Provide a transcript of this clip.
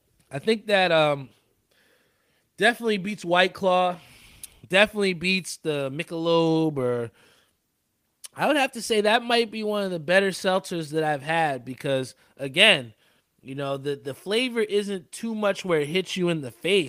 I think that um definitely beats White Claw. Definitely beats the Michelob or I would have to say that might be one of the better seltzers that I've had because again, you know, the the flavor isn't too much where it hits you in the face.